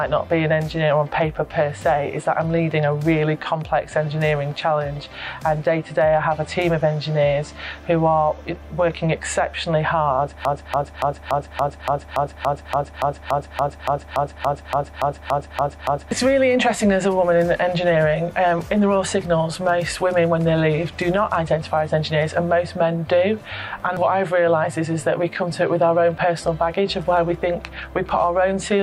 not be an engineer on paper per se, is that I'm leading a really complex engineering challenge. And day to day, I have a team of engineers who are working exceptionally hard. It's really interesting as a woman in engineering. Um, in the Royal Signals, most women, when they leave, do not identify as engineers, and most men do. And what I've realised is, is that we come to it with our own personal baggage of where we think we put our own ceiling